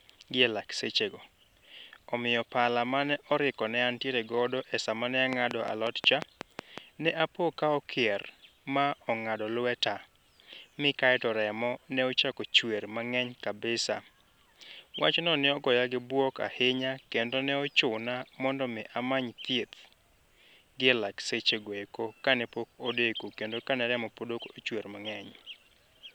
gielak sechego. Omiyo pala mane oriko ne antiere godo esa mane ag'ado alotcha, ne apo ka okier ma ong'ado lueta. Mi kae to remo ne ochako chwer mang'eny kabisa. Wachno ne ogoya gi bwok ahinya kendo ne ochuna mondo mi amany thieth gielak sechego eko kane pok odeko kendo kane remo pok chwer mang'eny.